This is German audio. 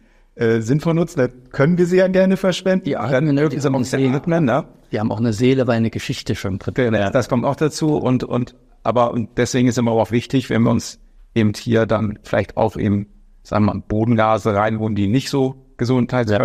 äh, sinnvoll nutzen, dann können wir sie ja gerne verschwenden. Ja, dann die, die, haben ne? auch Seele. Mitnehmen, ne? die haben auch eine Seele, weil eine Geschichte schon drin genau, ist. Ja, das kommt auch dazu. Und, und, aber und deswegen ist immer auch wichtig, wenn wir uns eben hier dann vielleicht auch eben, sagen wir mal, Bodengase reinholen, die nicht so gesundheitsfördernd